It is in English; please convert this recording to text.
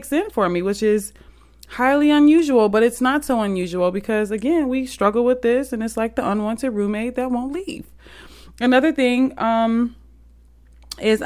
in for me, which is, highly unusual, but it's not so unusual because, again, we struggle with this and it's like the unwanted roommate that won't leave. Another thing um, is